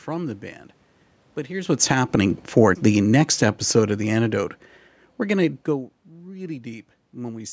from the band, but here's what's happening for the next episode of The Antidote. We're going to go really deep when we